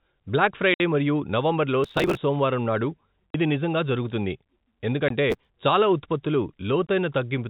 black Friday మరియు November లో cyber సోమవారం నాడు ఇది నిజంగా జరుగుతుంది, ఎందుకంటే చాలా ఉత్పత్తులు లోతైన తగ్గింపుతో